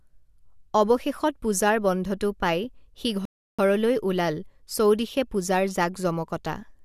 অৱশেষত পূজাৰ বন্ধটো পাই সি ঘৰলৈ ওলাল চৌদিশে পূজাৰ জাকজমকতা